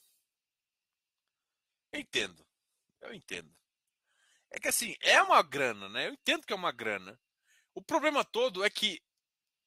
Eu entendo. Eu entendo. É que assim, é uma grana, né? Eu entendo que é uma grana. O problema todo é que